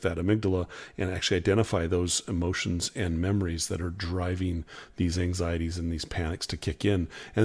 that amygdala and actually identify those emotions and memories that are driving these anxieties and these panics to kick in,